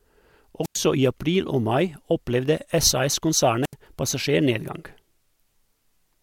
Også i april og mai opplevde SAS-konsernet passasjernedgang.